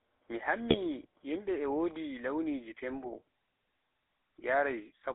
mi hammi launije fembo yarai sappo.